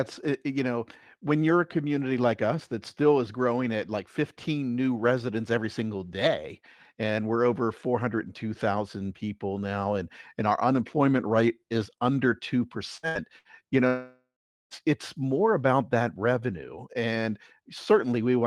that's eh, eh, you know when you're a community like us that still is growing at like 15 new residents every single day, and we're over 402,000 people now, and and our unemployment rate is under two percent. You it's more about that revenue, and certainly we want